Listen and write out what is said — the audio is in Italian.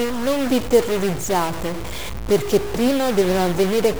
non vi terrorizzate, perché prima devono avvenire